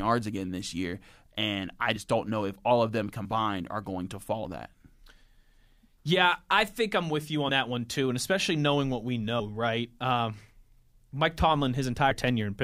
yards again this year, and I just don't know if all of them combined are going to follow that. Yeah, I think I'm with you on that one too, and especially knowing what we know, right? Um, Mike Tomlin, his entire tenure in